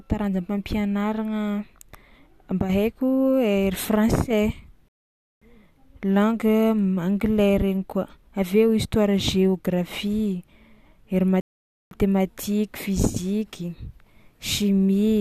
taranjam-pampianaragna mba haiko: ery français, langue m- anglais regny koa, avy eo histoire géographie, ery matematiky, fiziky, chimie,